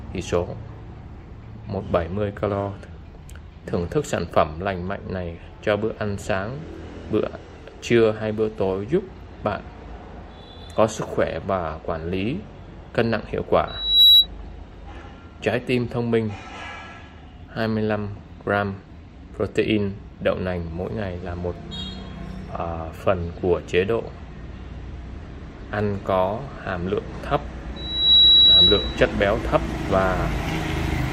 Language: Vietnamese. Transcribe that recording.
chỉ số 170 calo thưởng thức sản phẩm lành mạnh này cho bữa ăn sáng, bữa trưa hay bữa tối giúp bạn có sức khỏe và quản lý cân nặng hiệu quả. Trái tim thông minh 25 gram protein đậu nành mỗi ngày là một uh, phần của chế độ ăn có hàm lượng thấp hàm lượng chất béo thấp và